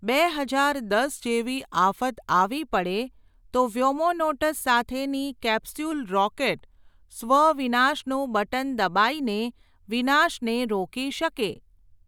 બે હઝાર દસ જેવી આફત આવી પડે, તો વ્યોમોનોટસ સાથેની કેપસ્યૂલ રોકેટ, સ્વ વિનાશનું બટન દબાઈને વિનાશ ને રોકી શકે.